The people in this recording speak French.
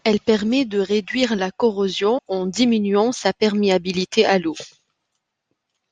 Elle permet de réduire la corrosion en diminuant sa perméabilité à l'eau.